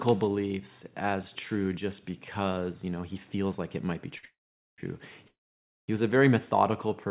beliefs as true just because you know he feels like it might be true he was a very methodical